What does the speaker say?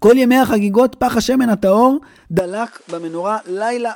כל ימי החגיגות פח השמן הטהור דלק במנורה לילה